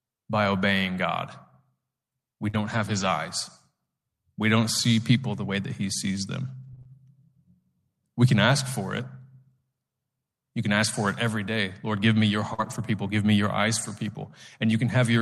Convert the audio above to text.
by obeying God. We don't have his eyes, we don't see people the way that he sees them. We can ask for it. You can ask for it every day. Lord, give me your heart for people, give me your eyes for people. And you can have your